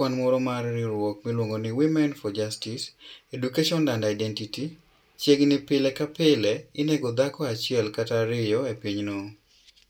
kwan moro mar riwruok miluongo ni Women for Justice, Education and Identity, chiegni ni pile ka pile, inego dhako achiel kata ariyo e pinyno.